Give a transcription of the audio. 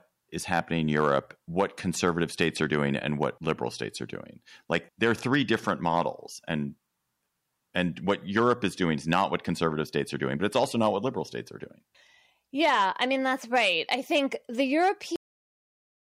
is happening in Europe, what conservative states are doing, and what liberal states are doing? Like, there are three different models, and and what Europe is doing is not what conservative states are doing, but it's also not what liberal states are doing. Yeah, I mean, that's right. I think the Europeans